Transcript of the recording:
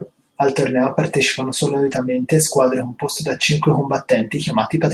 Al torneo partecipano solitamente squadre composte da cinque combattenti chiamati